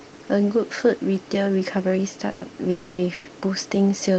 a good food retail recovery starts with boosting Sales